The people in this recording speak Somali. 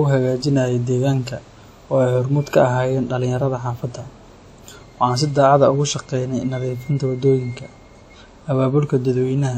hagaajinayey deegaanka oo ay hormuud ka ahaayeen dhalinyarada xaafadda. Waxaan si daacad ah ugu shaqaynayey nadiifinta waddooyinka, abaabulka dadweynaha